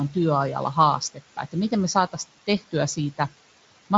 työajalla haastetta, että miten me saataisiin tehtyä siitä